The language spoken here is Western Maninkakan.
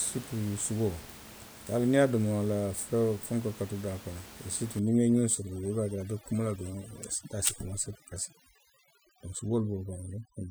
siritu suboo. i ye a loŋ niŋ i ye a domo. a la feroo, fenkoo ka tu daa kono le, siritu niŋ i maŋ i ňiŋo sokoti i be a je la a be kumu la doroŋ, a daa se komaasee ka kasa, suboo be wolu kono le aniŋ